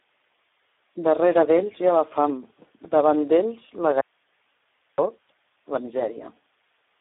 Darrere d'ells hi ha la fam, davant d'ells la pertot la misèria.